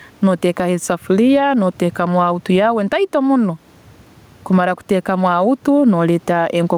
noteekaho esafuriya, noteekamu awutu yaawe ntaito muno, kumara kuteekamu awutu noreeta enkooko